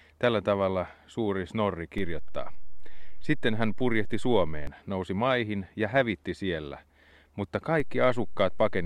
Tällä tavalla suuri Snorri kirjoittaa. Sitten hän purjehti Suomeen, nousi maihin ja hävitti siellä, mutta kaikki asukkaat pakenivat